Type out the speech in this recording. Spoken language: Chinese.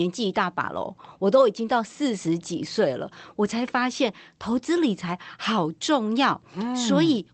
年纪一大把了，我都已经到四十几岁了，我才发现投资理财好重要，所以